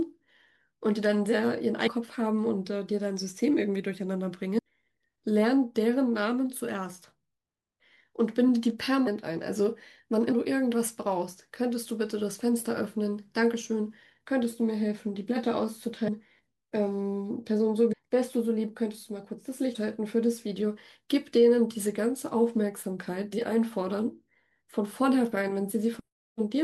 und die dann sehr ihren eigenen Kopf haben und äh, dir dein System irgendwie durcheinander bringen, lern deren Namen zuerst und binde die permanent ein. Also, wann du irgendwas brauchst, könntest du bitte das Fenster öffnen? Dankeschön. Könntest du mir helfen, die Blätter auszuteilen? ähm, Person sowieso, wärst du so lieb, könntest du mal kurz das Licht ausschalten für das Video. Gib denen diese ganze Aufmerksamkeit, sie einfordern, von vornherein, wenn sie sie von dir